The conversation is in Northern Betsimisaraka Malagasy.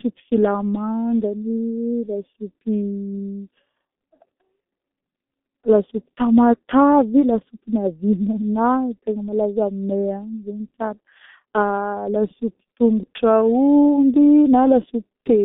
lasopy silamangany, lasopy lasopy tamatave, lasopin'i avy monà, tegna malaza amineh agny zegny tsara, lasopy tongotra aomby na lasopy